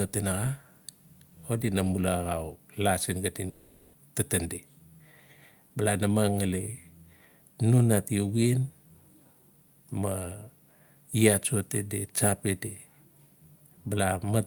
tinaxa o di na mula axau la siin taten di. Bala namang ngali nun atia wien ma le atsiti di, tsapi di, bala mat